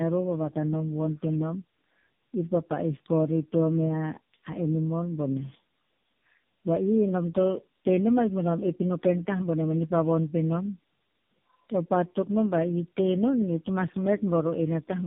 arov ava kanom von penom. I pa pa'e kor en peo mea animal boneh. Va'i nom to tenom ahik benom epina o ken tah boneh mani pa von penom. Keo pa tok nom ba i tenon ge to mas met bo roh en a tah